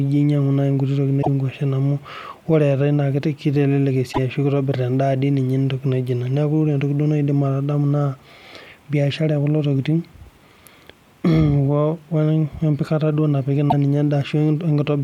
pinyiangu entoki naijio nkwashen Abu kitelelek nitobir endaa neeku ore naaji naidim aitadamu naa biashara ekulo tokitin oo mbikata napiki enda wee nitobirata